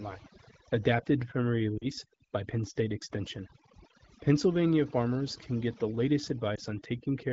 Hotline, adapted from a release by Penn State Extension. Pennsylvania farmers can get the latest advice on taking care